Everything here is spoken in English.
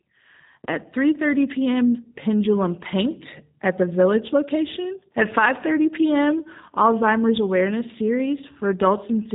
At 3:30 p.m., Pendulum Paint at the Village location. At 5:30 p.m., Alzheimer's Awareness Series for adults and